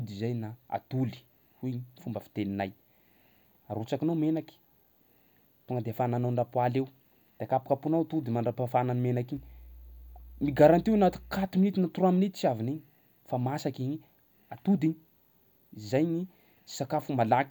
zay na atoly hoy ny fomba fiteninay. Arotsakinao menaky tonga de afananao ny lapoaly eo, de akapokapohanao atody mandrapafana ny menaky iny, migaranty anaty quatre minutes na trois minutes tsy avin'igny fa masaky igny atody igny, zay ny sakafo malaky